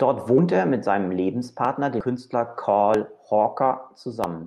Dort wohnte er mit seinem Lebenspartner, dem Künstler Karl Hawker, zusammen.